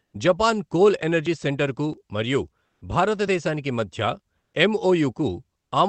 Japan coal energy centre కు మరియు భారతదేశానికి మధ్య ఎంఒయు కు